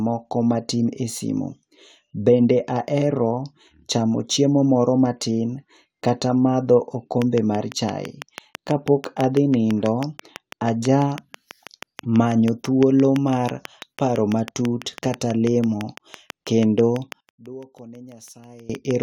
moko matin e simu. Bende ahero chamo chiemo moro matin kata madho okombe mar chae. Kapok adhi nindo, aja manyo thuolo mar paro matut kata lemo, kendo duoko ni Nyasaye